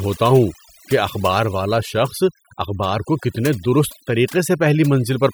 ہوتا ہوں کہ اخبار والا شخص اخبار کو کتنے درست طریقے سے پہلی منزل پر